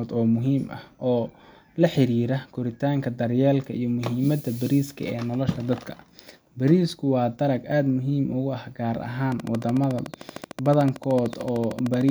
oo muhiim ah oo laxirira koritanka bariska, bariaka waa cuno muhiim ah,